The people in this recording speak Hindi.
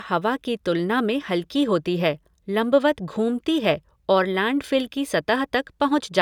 हवा की तुलना में हल्की होती है, लंबवत घूमती है और लैंडफ़िल की सतह तक पहुंच